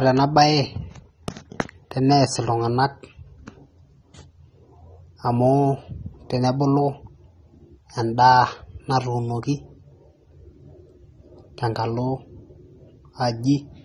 ena baye tenees iltung'anak amu tenebulu endaa natunoki tenkalo aji